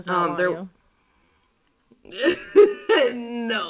not um, there... you. no,